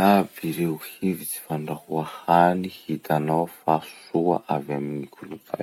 iaby ireo hevitsy fandrahoa hany hitanao fa soa avy amin'ny kolotsay